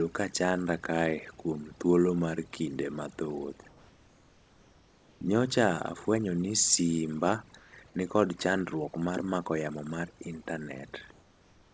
kachanda kae kuom thuolo mar kinde mathoth. Nyocha afuenyo ni simba nikod chandruok mar mako yamo mar intanet.